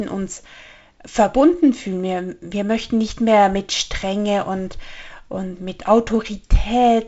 uns verbunden fühlen. Wir, wir möchten nicht mehr mit Strenge und, und mit Autorität